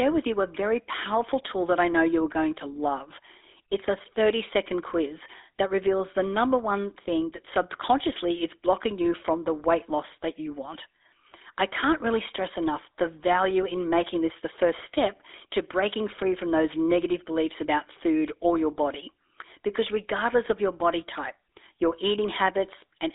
with you a very powerful tool that I know you're going to love. It's a 30 second quiz that reveals the number one thing that subconsciously is blocking you from the weight loss that you want. I can't really stress enough the value in making this the first step to breaking free from those negative beliefs about food or your body. Because regardless of your body type, your eating habits, and